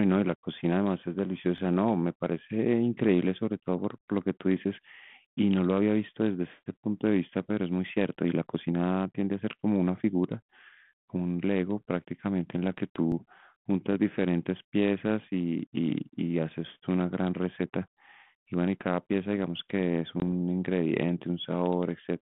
y no, y la cocina además es deliciosa, no, me parece increíble sobre todo por lo que tú dices y no lo había visto desde ese punto de vista, pero es muy cierto y la cocina tiende a ser como una figura, como un Lego prácticamente en la que tú juntas diferentes piezas y, y, y haces una gran receta y bueno, y cada pieza digamos que es un ingrediente, un sabor, etcétera,